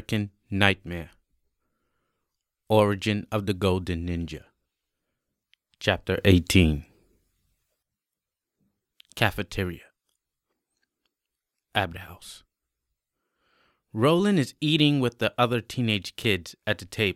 Nightmare Origin of the Golden Ninja. Chapter 18 Cafeteria Abbott House. Roland is eating with the other teenage kids at the table.